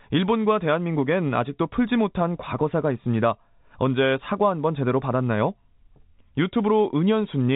일본과 대한민국엔 아직도 풀지 못한 과거사가 있습니다. 언제 사과 한 번 제대로 받았나요? 유튜브로 은현수님,